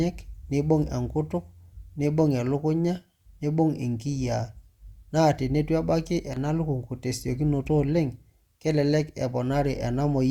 nibung enkutuk nibung elukunya nibung nkiyia na tenebaki enalukungu tesiokinoto oleng kelelek eponari enamoyian